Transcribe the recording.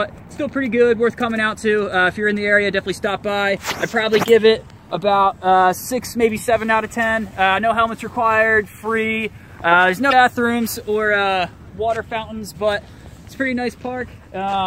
but still pretty good, worth coming out to. Uh, if you're in the area, definitely stop by. I'd probably give it about uh, six, maybe seven out of 10. no helmets required, free. Uh, there's no bathrooms or uh, water fountains, but it's a pretty nice park. Um,